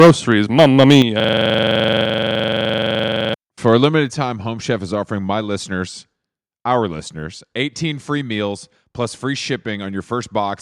groceries. Mamma mia. For a limited time, Home Chef is offering my listeners, our listeners, 18 free meals plus free shipping on your first box